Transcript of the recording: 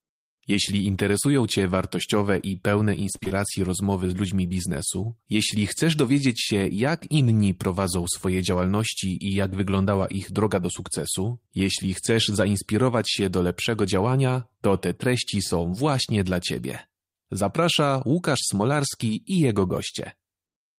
Jeśli interesują Cię wartościowe i pełne inspiracji rozmowy z ludźmi biznesu, jeśli chcesz dowiedzieć się, jak inni prowadzą swoje działalności i jak wyglądała ich droga do sukcesu, jeśli chcesz zainspirować się do lepszego działania, to te treści są właśnie dla Ciebie. Zaprasza Łukasz Smolarski i jego goście.